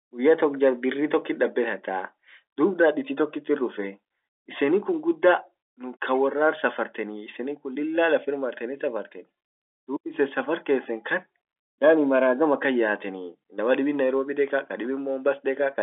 guyya tok jar birri tokit dabe tataa. Dub naditi tokkit irdufee ,iseninkun gudda nun kaworar safarteni, isenin kun lilla lafir marteni safarteni. Dub isen safar kesen kan yaani mara hagam yateni inama dibbin nairobi deka, kadibin mombas deka,